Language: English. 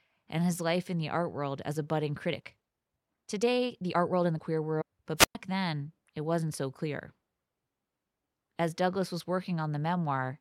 and his life in the art world as a budding critic. Today, the art world and the queer world but back then, it wasn't so clear. As Douglas was working on the memoir,